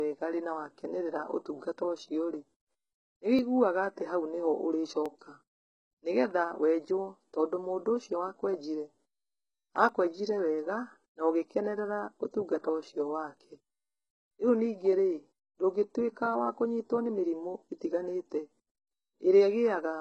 wega na wakenerera ũtungata ũcio rĩ, nĩ wũigua atĩ hau noho ũrĩ coka, nĩgetha wenjwo, tondũ mũndũ ũcio wa kwenjire, akwenjire wega na ũgĩkenerera ũtungata ũcio wake, rĩu ningĩ rĩ ndũngĩtuĩka wa kũnyitwo nĩ mĩrimũ ĩtiganĩte ĩrĩa